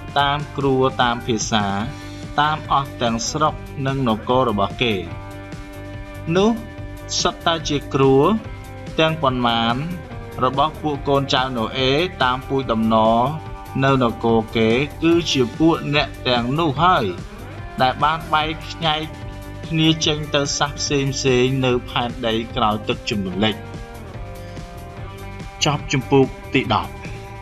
តាមគ្រួតាមភាសាតាមអស់ទាំងស្រុកនិងនគររបស់គេនោះសុទ្ធតែជាគ្រួទាំងប៉ុន្មានរបស់ពួកកូនចៅណូអេតាមពូជដំណរនៅនគរគេ គឺជាពួកអ្នកទាំងនោះហើយ ដែលបានបែកខ្ញែកគ្នាចេញទៅសះផ្សេងផ្សេងនៅផែនដីក្រោយទឹកជំនន់លិចចប់ជំពូកទី10